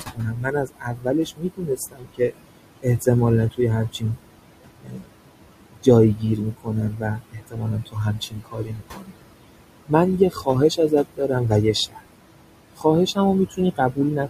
کنم من از اولش میدونستم که احتمالا توی همچین جایگیر میکنم و احتمالا تو همچین کاری میکنی من یه خواهش ازت دارم و یه شرط خواهشم رو میتونی قبول